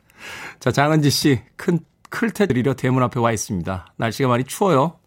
자, 장은지 씨, 큰, 클테저 인사드리려 대문 앞에 와 있습니다. 날씨가 많이 추워요.